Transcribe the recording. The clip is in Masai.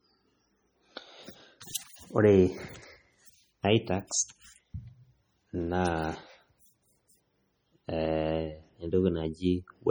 Ore itax na entoki naji